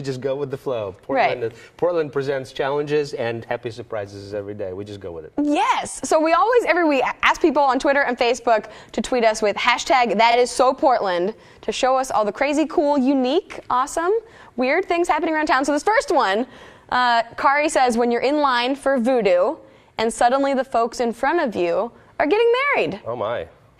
just go with the flow. Portland, right. Portland presents challenges and happy surprises every day. We just go with it. Yes. So we always, every week, ask people on Twitter and Facebook to tweet us with hashtag that is so Portland to show us all the crazy, cool, unique, awesome, weird things happening around town. So this first one, uh, Kari says, when you're in line for voodoo and suddenly the folks in front of you are getting married. Oh my.